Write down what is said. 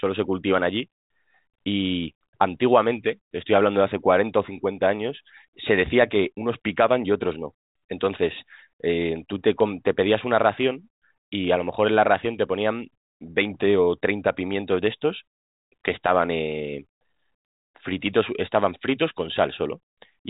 solo se cultivan allí. Y antiguamente, te estoy hablando de hace 40 o 50 años, se decía que unos picaban y otros no. Entonces, eh, tú te, com- te pedías una ración y a lo mejor en la ración te ponían 20 o 30 pimientos de estos que estaban eh, frititos, estaban fritos con sal solo. Y